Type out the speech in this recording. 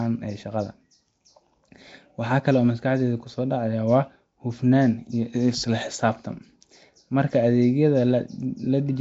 ee shaqada. Waxa kale oo maskaxdayda ku soo dhacaya waa hufnaan iyo isla xisaabtan. Marka adeegyada la